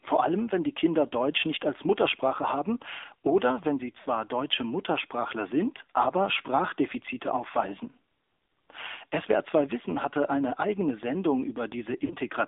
Vor allem, wenn die Kinder Deutsch nicht als Muttersprache haben oder wenn sie zwar deutsche Muttersprachler sind, aber Sprachdefizite aufweisen. SWR2 Wissen hatte eine eigene Sendung über diese integrative